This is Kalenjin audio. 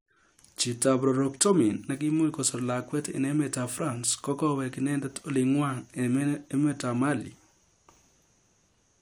Chitab proroktonim nekiimuch kosor lakwet eng emet ab France ko kowek inendet olingwang emet ab mali.